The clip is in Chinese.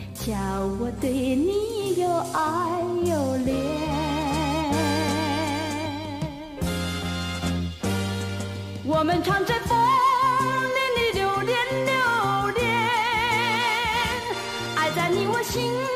叫我对你又爱又怜。我们唱着。你我心